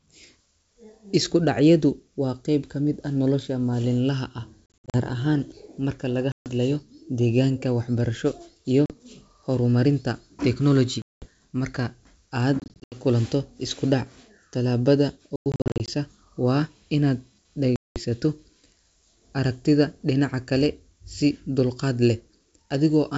Isku dhacyadu waa qayb ka mid ah nolosha maalinlaha ah, gaar ahaan marka laga hadlayo deegaanka waxbarasho iyo horumarinta technology. Marka aad la kulanto isku dhac, talaabada ugu horeysa waa inaad dhegaysato aragtida dhinaca kale si dulqaad leh, adigoo